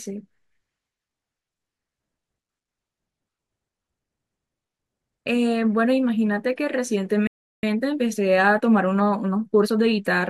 Eh, bueno, imagínate que recientemente empecé a tomar uno- unos cursos de guitarra.